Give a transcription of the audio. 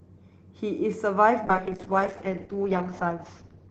he is survive by his wife and two young sons